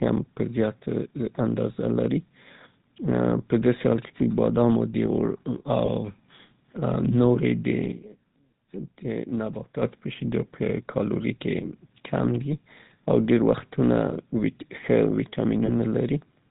کې نظر نورو ته بډایه دي پداسې حال کې چه د وزې شیدې ډیر وختې د هضم ، هضم اسانیي، د سویا شیدي لوړ پروټین لرونکي نبات بدیل ده.